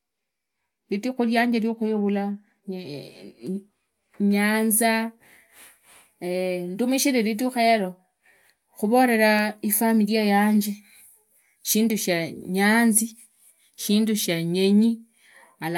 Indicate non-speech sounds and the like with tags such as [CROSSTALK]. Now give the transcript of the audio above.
iridhiku vianje rikhuivulwa nyanza. [HESITATION] ndumishire ridhikhu yero. khuvoveru ifamilia yanje. shindu sha nyanzi. shindu sha ndenyi.